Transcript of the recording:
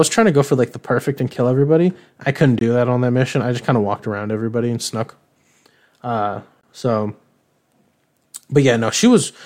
was trying to go for like the perfect and kill everybody. I couldn't do that on that mission. I just kind of walked around everybody and snuck. Uh, so, but yeah, no, she was